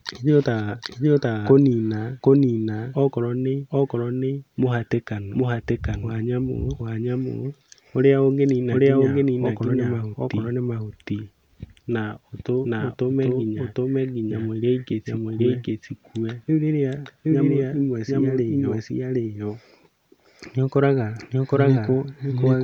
nĩihotaga kũnina okorwo nĩ mũhatĩkano wa nyamũ ũrĩa ũngĩnina kinya okorwo nĩ mahuti na ũtũme nginya nyamũ iria ingĩ cikue. Rĩu rĩrĩa nyamũ imwe ciarĩo, nĩũkoraga